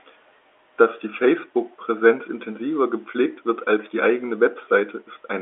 Dass die Facebook-Präsenz intensiver gepflegt wird als die eigene Website, ist ein